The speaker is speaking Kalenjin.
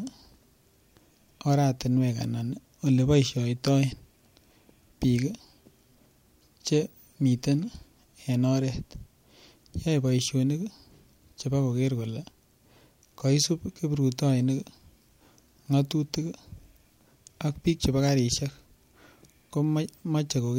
oratinwek Anan Ole boisioitoen bik Che miten en oret yoe boisionik Chebo koger kole kosub kiprutoinik ngatutik ak bik chebo karisiek ko moche koger